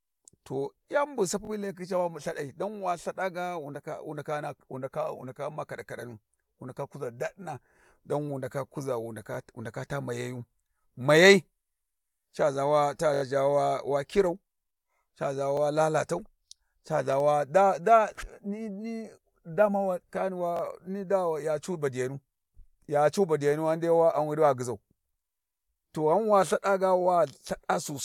To yani bu sami layakhin caba lthaɗai don wa lthaɗa ga wu wu ndaka ghana wu ndaka u'ma khida-khidanu wu ndaka kuza daɗina don wu ndaka ta mayayu mayai ca zha cazha wa kirau, ca zha wa lalatau, ca zha waɗa da da ni ni dama ya cuu badiyanu, ya cuu badiyanu gha dai wa gyizau to ghanwa lthaɗa ga wa lthaɗa sosai